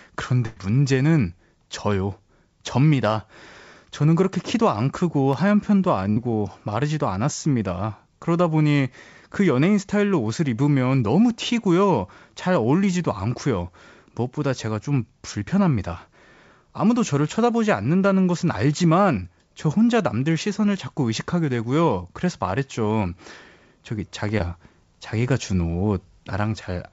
그런데 문제는 저요. 접니다. 저는 그렇게 키도 안 크고 하얀 편도 아니고 마르지도 않았습니다. 그러다 보니 그 연예인 스타일로 옷을 입으면 너무 튀고요. 잘 어울리지도 않고요. 무엇보다 제가 좀 불편합니다. 아무도 저를 쳐다보지 않는다는 것은 알지만 저 혼자 남들 시선을 자꾸 의식하게 되고요. 그래서 말했죠. 저기 자기야. 자기가 준 옷 나랑 잘